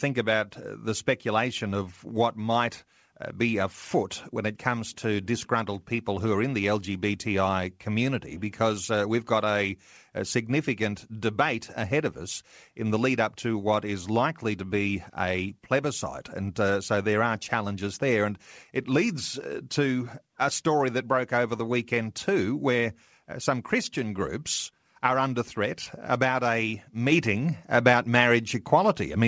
think about the speculation of what might be afoot when it comes to disgruntled people who are in the LGBTI community because uh, we've got a, a, significant debate ahead of us in the lead up to what is likely to be a plebiscite. And uh, so there are challenges there. And it leads uh, to a story that broke over the weekend, too, where uh, some Christian groups are under threat about a meeting about marriage equality. I mean,